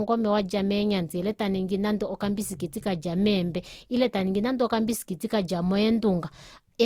omungome wadja meenyandi ile taningi nande okambisikiti kadja meembe ile taningi nande okambishikiti kadja meendunga